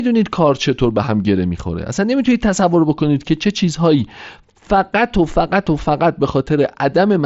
کار چطور به هم گره میخوره اصلا نمیتونید تصور بکنید که چه چیزهایی فقط و فقط و فقط به خاطر عدم